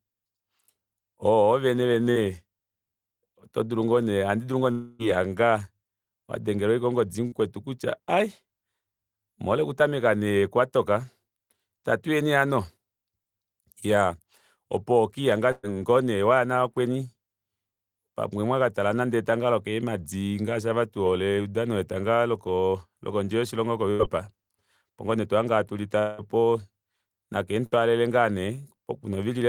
oo ovene vene otodulu ngoo nee ohandi dulu ngoo okwiihanga wadengelwa ongodi kutya mukwetu ai omuhole okutameka nee kwatoka itatuyeni hano iyaa opo hokelihanga nee mwaya navakweni pamwe mwakatala nande etanga lokeemadi ngaashi ava tuhole oudano wetanga wokoo lokondje yoshilongo ko europe opo ngoo nee tohange hatu litalele opo nakemutwaalele ngaa nee novili